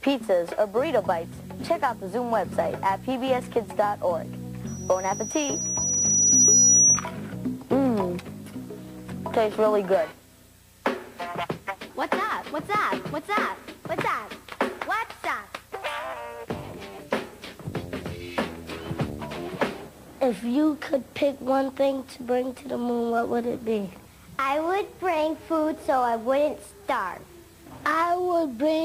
pizzas or burrito bites, check out the Zoom website at pbskids.org. Bon appetit! Mmm, tastes really good. What's up? What's up? What's up? What's up? What's up? If you could pick one thing to bring to the moon, what would it be? I would bring food so I wouldn't I would bring